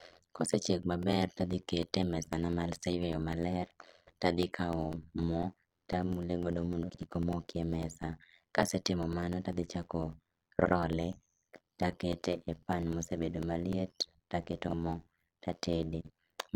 Kosechiek maber tadhikete e mesana maseyweyo maler, tadhikaw moo tamulego mondo kik omokie e mesa. Kasetimo mano tadhichako roll e takete e pan mosebebdo maliet, taketo moo tatede.